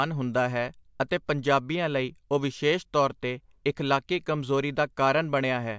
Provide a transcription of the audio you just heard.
ਹੁੰਦਾ ਹੈ, ਅਤੇ ਪੰਜਾਬੀਆਂ ਲਈ ਉਹ ਵਿਸ਼ੇਸ਼ ਤੌਰ ਤੇ ਇਖਲਾਕੀ ਕਮਜ਼ੋਰੀ ਦਾ ਕਾਰਨ ਬਣਿਆ ਹੈ.